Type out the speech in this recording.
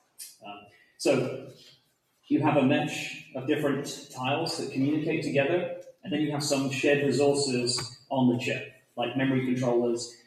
Um, so you have a mesh of different tiles that communicate together, and then you have some shared resources on the chip, like memory controllers,